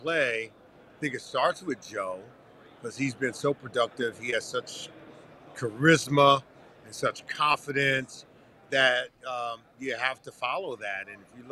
play. I think it starts with Joe because he's been so productive. He has such charisma and such confidence that um, you have to follow that. And if you